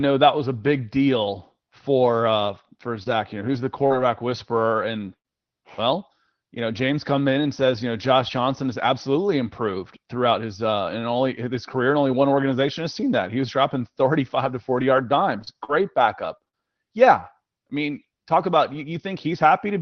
know that was a big deal for uh, for Zach. You know, who's the quarterback whisperer, and well, you know, James come in and says, you know, Josh Johnson has absolutely improved throughout his uh, and only his career, and only one organization has seen that. He was dropping thirty five to forty yard dimes, great backup. Yeah, I mean, talk about you, you think he's happy to